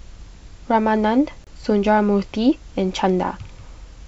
Ramanand Sundramoorthy and Chanda